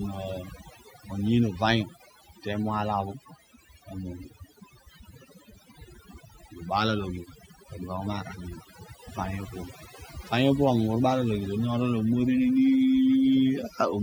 na, oyiin uvanyu temu ala bho ani ubaalologhi maduma bo bho umar zami bho tukanyu opo bho. Uvanyu opo bho umar ezoor ubaal ologhi, umori nini, nini